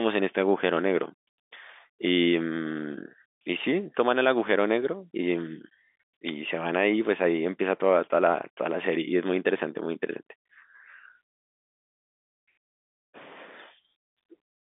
en este agujero negro. Y, mm, y sí, toman el agujero negro y, mm, y se van ahí, pues ahí empieza toda, toda la, toda la serie y es muy interesante, muy interesante.